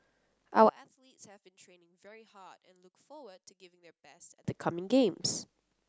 our athletes have been training very hard and look forward to giving their best at the coming games